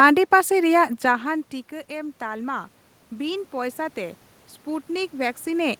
ᱟᱰᱮᱯᱟᱥᱮ ᱨᱮᱭᱟᱜ ᱡᱟᱦᱟᱸᱱ ᱴᱤᱠᱟᱹ ᱮᱢ ᱛᱟᱞᱢᱟ ᱵᱤᱱ ᱯᱚᱭᱥᱟ ᱛᱮ ᱥᱯᱩᱴᱱᱤᱠ ᱣᱮᱠᱥᱤᱱᱮ ᱮᱢᱚᱜ